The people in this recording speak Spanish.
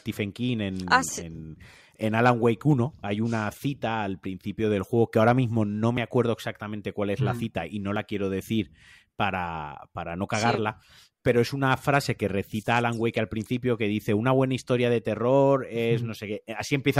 Stephen King en, ah, en, Alan Wake 1. Hay una cita al principio del juego que ahora mismo no me acuerdo exactamente cuál es la mm. cita y no la quiero decir para, para no cagarla. Pero es una frase que recita Alan Wake al principio que dice: Una buena historia de terror es no sé qué. Así empieza